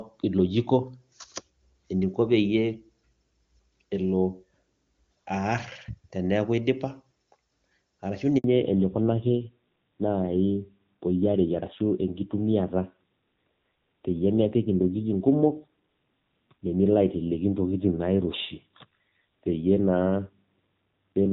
ilo jiko, eniko peyie elo aar teneeku idipa, arashu ninye enikunaki nai oyiarei arashu enkitumiata. Peyie mepik intokiting kumok, nemelo aiteleki ntokiting nairoshi, peyie naa melo